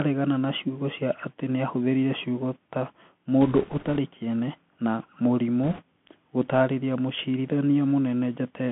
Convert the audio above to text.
Aregana na ciugo cia atĩ nĩ aahũthĩrire ciugo ta 'mũndũ ũtarĩ kĩene' na 'mũrimũ' gũtaarĩria Mũcirithania Mũnene Jatelo.